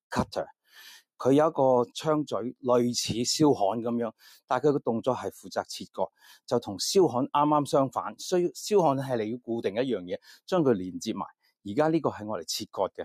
cutter，佢有一個槍嘴類似燒焊咁樣，但佢個動作係負責切割，就同燒焊啱啱相反。需燒焊係你要固定一樣嘢，將佢連接埋。而家呢個係我嚟切割嘅。